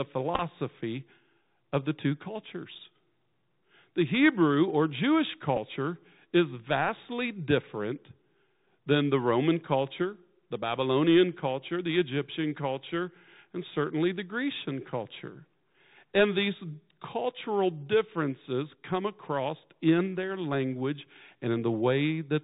the philosophy of the two cultures. The Hebrew or Jewish culture is vastly different than the Roman culture, the Babylonian culture, the Egyptian culture, and certainly the Grecian culture. And these cultural differences come across in their language and in the way that